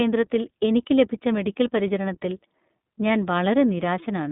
കേന്ദ്രത്തിൽ എനിക്ക് ലഭിച്ച മെഡിക്കൽ പരിചരണത്തിൽ ഞാൻ വളരെ നിരാശനാണ്.